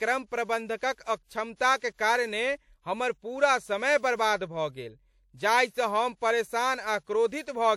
प्रबन्धकक अक्षमताक कारणेँ हमर पूरा समय बर्बाद भऽ गेल जाहिसँ हम परेशान आ क्रोधित भऽ